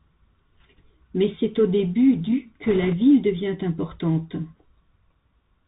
Mais c'est au début du que la ville devient importante.